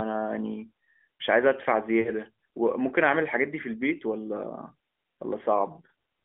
فانا يعني مش عايز ادفع زياده وممكن اعمل الحاجات دي في البيت ولا ولا صعب